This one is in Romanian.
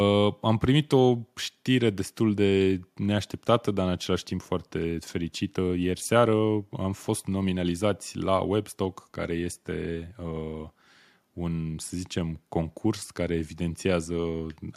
Uh, am primit o știre destul de neașteptată, dar în același timp foarte fericită. Ieri seară am fost nominalizați la Webstock, care este uh, un, să zicem, concurs care evidențiază, I